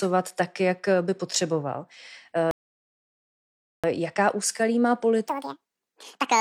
tak, jak by potřeboval. Eh, jaká úskalí má politologie? Tak eh,